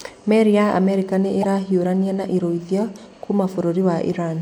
Meri ya Amerika nĩ ĩrahiũrania na irũithia kuuma bũrũri wa Iran.